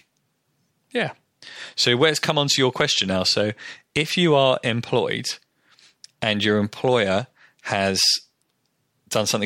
Yeah. So, where it's come on to your question now. So, if you are employed and your employer has done something